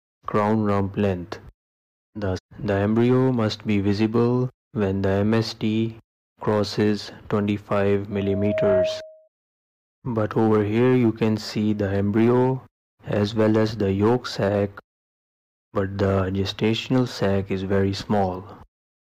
crown rump length the The embryo must be visible when the MSD crosses 25 millimeters. But over here you can see the embryo as well as the yolk sac but the gestational sac is very small.